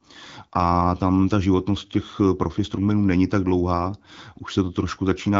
a tam ta životnost těch profi strongmenů není tak dlouhá. Už se to trošku začíná